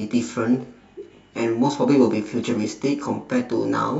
different and most probably will be futuristic compared to now